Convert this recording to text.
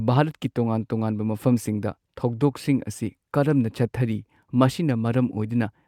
ꯚꯥꯔꯠꯀꯤ ꯇꯣꯉꯥꯟ-ꯇꯣꯉꯥꯟꯕ ꯃꯐꯝꯁꯤꯡꯗ ꯊꯧꯗꯣꯛꯁꯤꯡ ꯑꯁꯤ ꯀꯔꯝꯅ ꯆꯠꯊꯔꯤ ꯃꯁꯤꯅ ꯃꯔꯝ ꯑꯣꯏꯗꯨꯅ